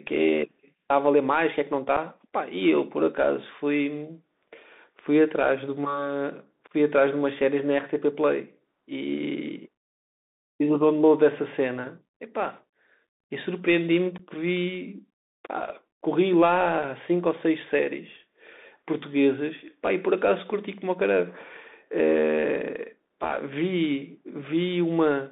o quê. Está a valer mais, o que é que não está? Pá, e eu, por acaso, fui, fui atrás de uma, fui atrás de umas séries na RTP Play e fiz o download dessa cena. Epá. E surpreendi-me porque vi, pá, corri lá cinco ou seis séries portuguesas, pá, e por acaso curti como o caralho. Eh, pá, vi, vi uma